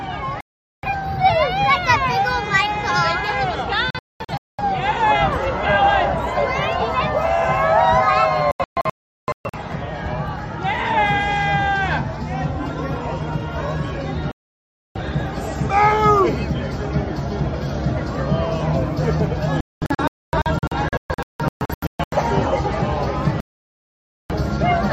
Thank you.